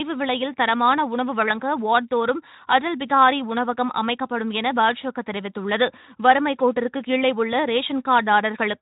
மலிவு விலையில் தரமான உணவு வழங்க வார்டோறும் அடல் பிகாரி உணவகம் அமைக்கப்படும் என பாஜக தெரிவித்துள்ளது வறுமை கோட்டிற்கு கீழே உள்ள ரேஷன் கார்டுதாரர்களுக்கு